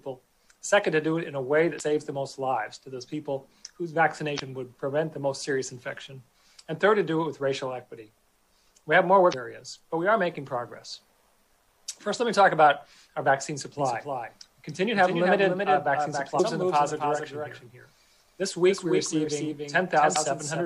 people. Second, to do it in a way that saves the most lives to those people whose vaccination would prevent the most serious infection. And third, to do it with racial equity. We have more work areas, but we are making progress. First, let me talk about our vaccine supply continue to have limited uh, vaccine supply, moves in the positive direction here. This week, we're receiving 10,700